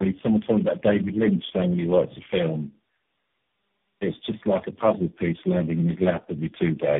me. Someone told me about David Lynch saying when he writes a film, it's just like a puzzle piece landing in his lap every two days.